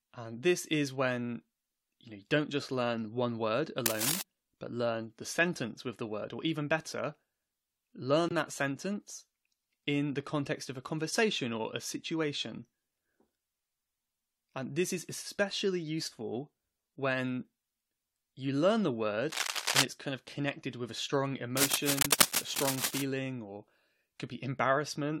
And this is when you know you don't just learn one word alone, but learn the sentence with the word, or even better, learn that sentence in the context of a conversation or a situation. And this is especially useful when you learn the word and it's kind of connected with a strong emotion, a strong feeling, or it could be embarrassment